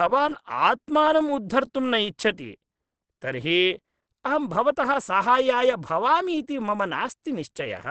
भवान् आत्मानं उद्धर्तुं न इच्छति तर्हि अहं भवतः साहाय्याय भवामीति मम नास्ति निश्चयः।